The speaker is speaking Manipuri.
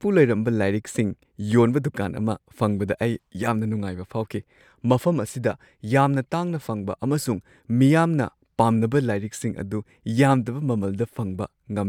ꯃꯄꯨ ꯂꯩꯔꯝꯕ ꯂꯥꯏꯔꯤꯛꯁꯤꯡ ꯌꯣꯟꯕ ꯗꯨꯀꯥꯟ ꯑꯃ ꯐꯪꯕꯗ ꯑꯩ ꯌꯥꯝꯅ ꯅꯨꯡꯉꯥꯏꯕ ꯐꯥꯎꯈꯤ ꯫ ꯃꯐꯝ ꯑꯁꯤꯗ ꯌꯥꯝꯅ ꯇꯥꯡꯅ ꯐꯪꯕ ꯑꯃꯁꯨꯡ ꯃꯤꯌꯥꯝꯅ ꯄꯥꯝꯅꯕ ꯂꯥꯏꯔꯤꯛꯁꯤꯡ ꯑꯗꯨ ꯌꯥꯝꯗꯕ ꯃꯃꯜꯗ ꯐꯪꯕ ꯉꯝꯃꯤ